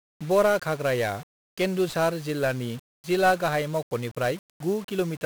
बड़ाघागराया केंदुझार जिल्लानि जिला गाहाय मावख'निफ्राय 9 किमी